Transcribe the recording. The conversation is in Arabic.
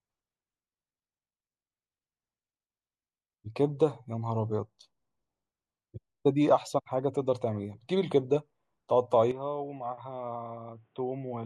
الكبده يا نهار ابيض ده دي احسن حاجه تقدر تعمليها بتجيب الكبده تقطعيها ومعاها الثوم